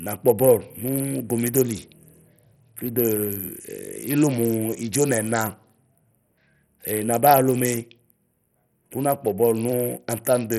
nakpɔbɔl nuu Gomido li plidee ilʋ mu idʒonɛna. nabaɣa Lome ku nakpɔbɔl nuu Aŋtaŋt de